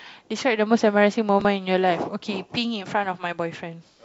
beside the most embarassing moment in your life okay peeing in front of my boyfriend